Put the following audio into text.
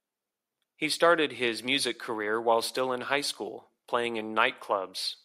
He started his music career, while still in high school, playing in night clubs.